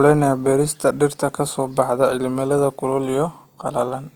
oggolaanaya beerista dhirta ka soo baxda cimilada kulul iyo qalalan.